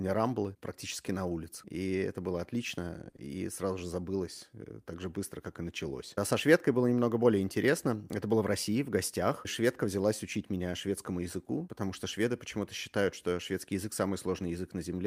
Рамблы, практически на улице. И это было отлично, и сразу же забылось э, так же быстро, как и началось. А со шведкой было немного более интересно. Это было в России, в гостях. Шведка взялась учить меня шведскому языку, потому что шведы почему-то считают, что шведский язык самый сложный язык на земле.